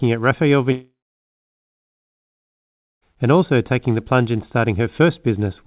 at Rafael and also taking the plunge in starting her first business